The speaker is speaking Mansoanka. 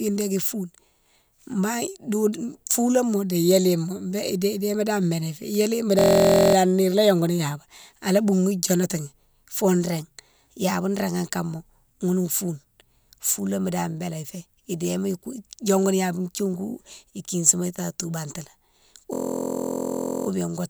younne dane foune bane fouloma di yéléma bélé déma dane fé, yéléma dane nire ya yongouni iyabe, ala boughi dionati ni fo rin iyabe ringhékama ghounne foune, fouloma dane bélé fé idéma yongouni iyabé thiogou, ikissima tatou bantala, oubien